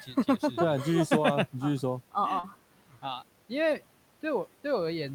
解解释，对，继续说啊，你继续说。哦哦，啊，因为对我对我而言，